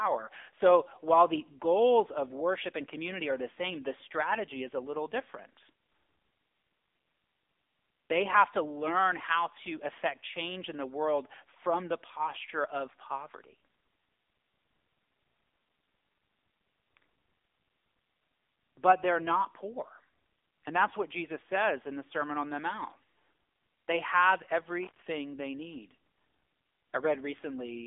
power. So while the goals of worship and community are the same, the strategy is a little different. They have to learn how to affect change in the world from the posture of poverty. but they're not poor. And that's what Jesus says in the Sermon on the Mount. They have everything they need. I read recently